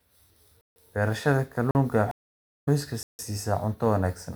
Beerashada kalluunka waxay qoyska siisaa cunto wanaagsan.